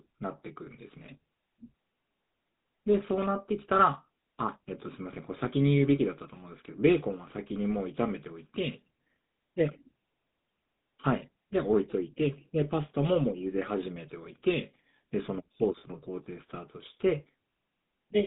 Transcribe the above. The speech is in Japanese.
なってくるんですね。で、そうなってきたら、あ、えっと、すみません。これ先に言うべきだったと思うんですけど、ベーコンは先にもう炒めておいて、で、はい。で、置いといて、で、パスタももう茹で始めておいて、で、そのソースの工程スタートして、で、